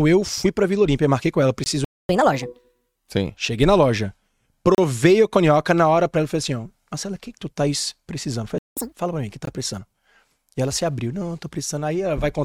eu fui pra Vila Olímpia, marquei com ela, preciso ir na loja. Sim. Cheguei na loja, provei o conioca na hora pra ela e falei assim: Marcela, o que, que tu tá precisando? Falei assim: fala pra mim, o que tá precisando? E ela se abriu: não, tô precisando. Aí ela vai